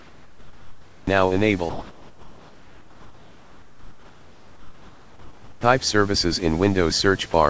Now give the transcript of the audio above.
now enabled. Type services in Windows search bar,